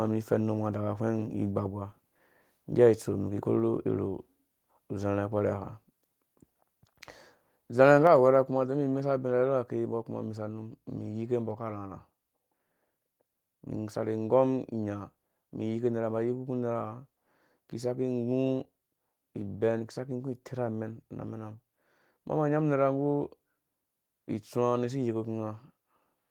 ani ifɛn unum nga aaka ahweng iyi gbagba nggea itsu umin ikurhu irhu uzrha kpɛrɛ ha uzarha awerhe onmum inesa obina arhɛrhɛ yake umgɔ ukuma amesa ra umum iyike mbɔ aka rhorha umum isaki nggɔm inya umumiyike uhera iba iyi kukũ unera isaki igũ itɛnamɛn na mɛna mum ubor ĩba nyam unera nggu itsũã ni isi iyukukum nga.